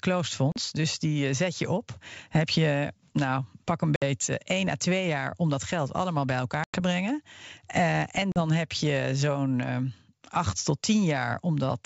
closed fonds. Dus die eh, zet je op. Heb je nou, pak een beet, één à twee jaar om dat geld allemaal bij elkaar brengen. en dan heb je zo'n uh, acht tot tien jaar om dat